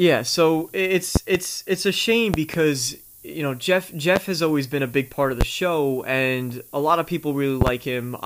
Yeah, so it's it's it's a shame because you know Geoff Geoff has always been a big part of the show, and a lot of people really like him.